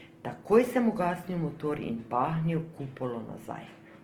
Takoj sem ugasnil motor in pahnil kupolo nazaj.